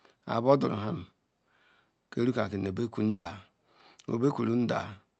ma cbordurum hem ki nika zi be bekwu nda ko bikweru nda